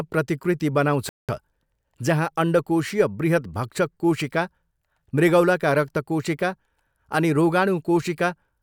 प्रतिकृति बनाउँछ, जहाँ अण्डकोशीय बृहत् भक्षक कोशिका, मृगौलाका रक्तकोशिका अनि रोगाणु कोशिका,